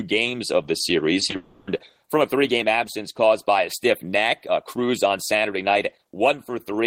games of the series. He from a three game absence caused by a stiff neck. Uh, Cruz on Saturday night, one for three